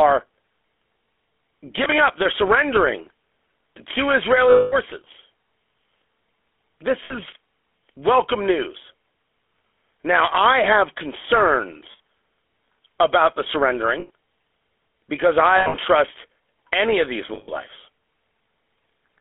are giving up, they're surrendering to Israeli forces. This is welcome news. Now, I have concerns about the surrendering because I don't trust any of these lowlifes,